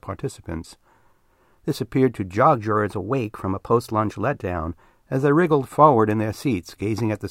participants. This appeared to jog jurors awake from a post lunch letdown as they wriggled forward in their seats, gazing at the